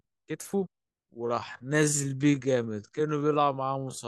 كتفه وراح نازل بيه جامد كانه بيلعب معاه مصارعه